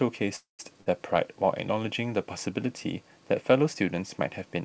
showcased their pride while acknowledging the possibility that fellow students might have been